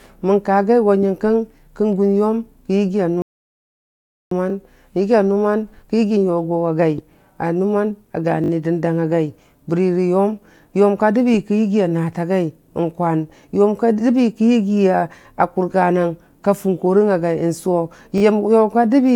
mən ka gwiyo nyənkən kən gʊnyom kən yigi a nʊman, nyigi a nʊman, kən yigi yʊgowa gai a nʊman a gani dəndang a yai bəri rə yum, yum ka dəbi kən yigi a natəgui n kwan, yʊm ka dəbi kən yi gi a kʊgarang ka fʊngʊrəng a gai, nsʊ yumka dəbi